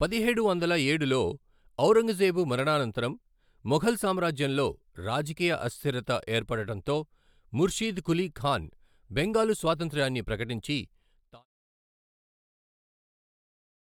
పదిహేడు వందల ఏడులో ఔరంగజేబు మరణాంతరం మొఘల్ సామ్రాజ్యంలో రాజకీయ అస్థిరత ఏర్పడటంతో, ముర్షీద్ కులీ ఖాన్ బెంగాలు స్వాతంత్ర్యాన్ని ప్రకటించి, తాను బెంగాలు నవాబుగా పేరు పెట్టుకున్నాడు.